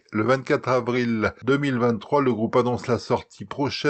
le 24 avril 2023, le groupe annonce la sortie prochaine